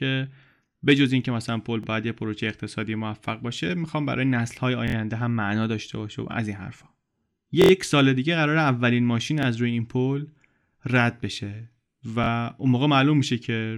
که بجز اینکه مثلا پل باید یه پروژه اقتصادی موفق باشه میخوام برای های آینده هم معنا داشته باشه و از این حرفا یک سال دیگه قرار اولین ماشین از روی این پل رد بشه و اون موقع معلوم میشه که